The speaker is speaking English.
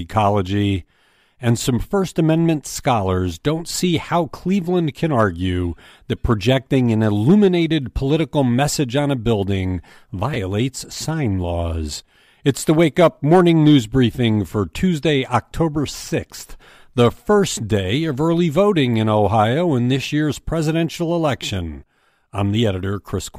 ecology. And some First Amendment scholars don't see how Cleveland can argue that projecting an illuminated political message on a building violates sign laws. It's the Wake Up Morning News Briefing for Tuesday, October 6th, the first day of early voting in Ohio in this year's presidential election. I'm the editor, Chris